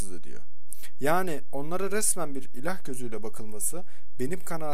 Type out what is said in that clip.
ediyor.'' Yani onlara resmen bir ilah gözüyle bakılması benim